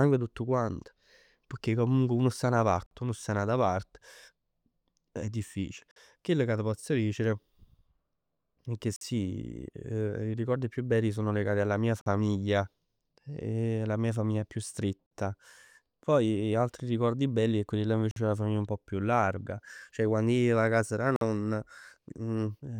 manc tutt quant. Pecchè comunque uno sta 'a 'na part, uno sta 'a n'ata parte. È difficile. Chell ca t' pozz dicere è che sì i ricordi più belli sono legati alla mia famiglia e la mia familgia più stretta. Poi altri ricordi belli è quello là della famiglia un pò più larga. Ceh quando ij jev 'a cas d' 'a nonna, a